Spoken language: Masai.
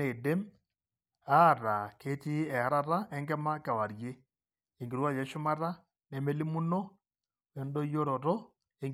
neidim aataa ketii earata enkima kewarie, enkirowuaj eshumata nemelimuno, oendoyioroto